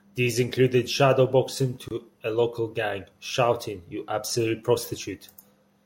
These included shadow-boxing a local gang, shouting You absolute prostitute!